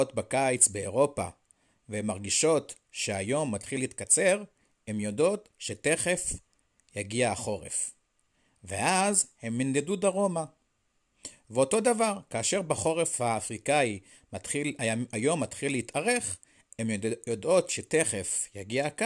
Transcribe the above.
בקיץ באירופה, והן מרגישות שהיום מתחיל להתקצר, הן יודעות שתכף יגיע החורף. ואז הם מנדדו דרומה. ואותו דבר, כאשר בחורף האפריקאי מתחיל, היום מתחיל להתארך, הן יודעות שתכף יגיע